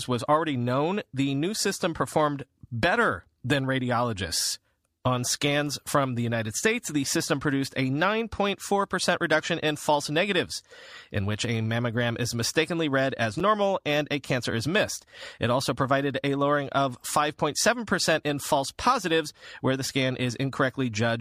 was already known, the new system performed better than radiologists. On scans from the United States, the system produced a 9.4% reduction in false negatives, in which a mammogram is mistakenly read as normal and a cancer is missed. It also provided a lowering of 5.7% in false positives, where the scan is incorrectly judged